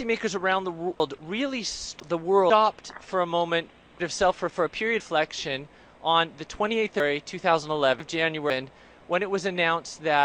policymakers around the, the world really stopped for a moment, for a period of self reflection, on the 28th of January 2011 when it was announced that